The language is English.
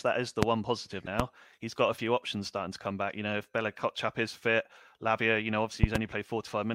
that is the one positive now. He's got a few options starting to come back. You know, if Bella Kotchap is fit, Lavia, you know, obviously he's only played 45